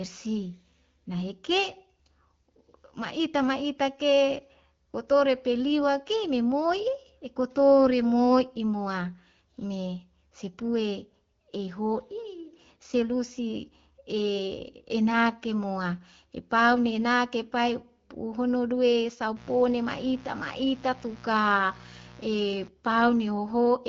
ebersi naike u ma'ita ma'ita ke kotore peliwak ke me moi'i ekotore moi'i mua me sepue eho'i selusi e enake moa epaune ena kepai puhunu duwe saupone ma'ita ma'ita tu ka e paune hoho'e